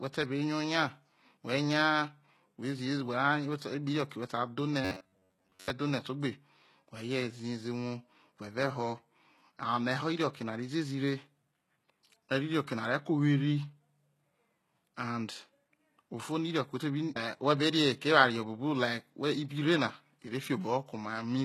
whe te nya onya whe nya whe ahe ze whe re hai whe re evao inoke whe re sai dhe ohre whe te dhe ohre te ogbe whe reje ahe zho uwou whe ve ho ame eho unoke na ro aea re eho unoke nare ke owhe an and ofo no moke whete be be whe bere eghere ewarejo buobu uke ibirire na ire fioboho ke oma ma